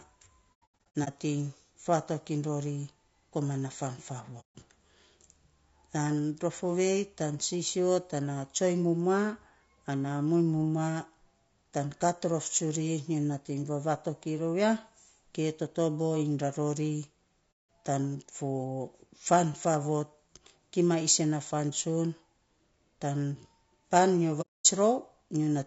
nating fatok iny rori koman na fan faavot. An rof ovei tan sisio tana tsoiny mumua ana muiny mumua tan kat rof tsuri, nyo vavatok iny rou ya ge totobo iny rori tan fo fan faavot, kima isen na fan tsuri, ana nyi ror nyo